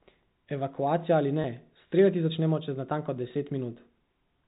Evakuacija ali ne, streljati začnemo čez natančno deset minut.